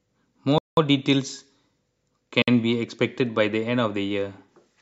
more details can be expected by the end of the year